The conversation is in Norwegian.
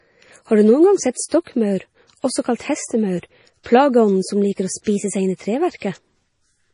Har du noen gang sett stokkmaur, også kalt hestemaur, plageånden som liker å spise seg inn i treverket?